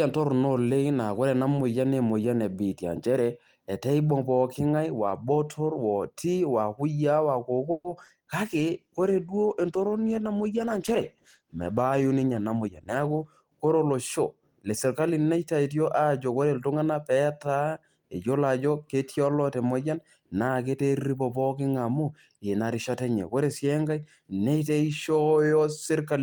torono oleng' naa kore ena moyian naa emoyian ee biitia inchere etaa eibung' pooki ng'ae aa botor aa okiti aa kuyiaa aa kokoo, kake ore duo entoroni ena moyiana naa nchere, mebaayu ninye ena moyian neaku ore olosho le sirkali neitayutuo aajo ore iltung'ana pee etaa eyiolo ajo etii oloota emoyian naa etea eripo ng'ae amuu ina rishata enye. ore sii enkae nataa eishooyo sirkalii